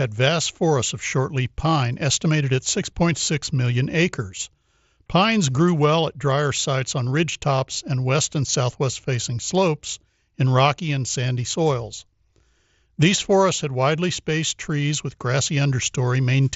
had vast forests of shortleaf pine, estimated at 6.6 million acres. Pines grew well at drier sites on ridge tops and west and southwest facing slopes in rocky and sandy soils. These forests had widely spaced trees with grassy understory